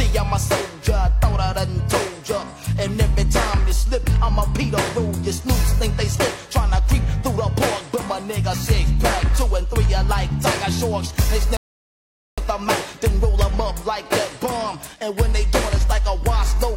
See, I'm a soldier, I thought I done told and every time you slip, I'm going a Peter Rule. You snoops think they slick, tryna creep through the park. But my nigga six pack, two and three are like tiger sharks. They sniff them out, then roll them up like that bomb. And when they do it's like a wasp, no